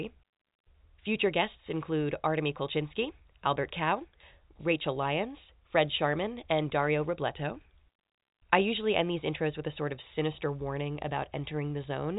Future guests include Artemy Kolchinsky, Albert Kao, Rachel Lyons, Fred Scharmen, and Dario Robleto. I usually end these intros with a sort of sinister warning about entering the zone,